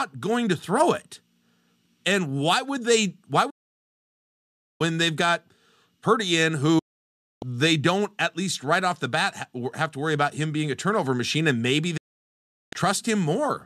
going to throw it. And why would they? Why would when they've got Purdy in, who they don't at least right off the bat have to worry about him being a turnover machine, and maybe trust him more